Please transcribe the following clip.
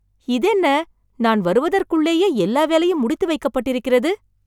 இது என்ன! நான் வருவதற்குள்ளேயே எல்லா வேலையும் முடித்து வைக்கப்பட்டிருக்கிறது!